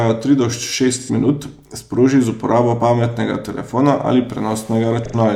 traja od tri do šest minut, sproži z uporabo pametnega telefona ali prenosnega računalnika.